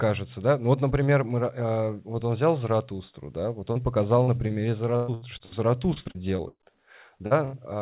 кажется, да, ну, вот, например, мы, э, вот он взял Заратустру, да, вот он показал на примере Заратустры, что Заратустра делает, да, а